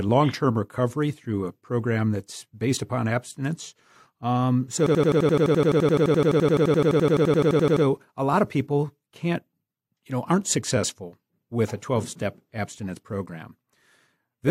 in long-term recovery through a program that's based upon abstinence. Um, so a lot of people can't, you know, aren't successful with a 12-step abstinence program.